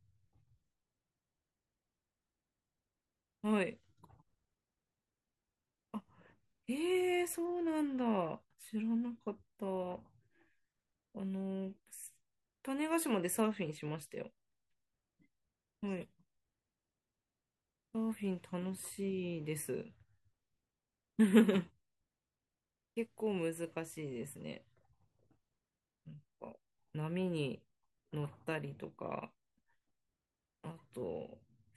はい。あ、ええそうなんだ。知らなかった。あの、種子島でサーフィンしましたよ。はい。サーフィン楽しいです。結構難しいですね。なんか波に乗ったりとか、あと、